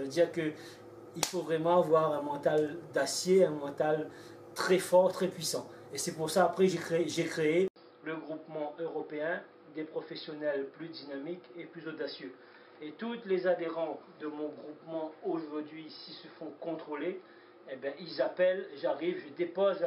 veut dire que il faut vraiment avoir un mental d'acier, un mental très fort, très puissant. Et c'est pour ça, après, j'ai créé le groupement européen des professionnels plus dynamiques et plus audacieux. Et tous les adhérents de mon groupement aujourd'hui, s'ils se font contrôler, eh ben, ils appellent, j'arrive, je dépose la